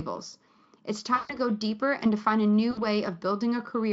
labels. It's time go deeper and to find a new way of building a career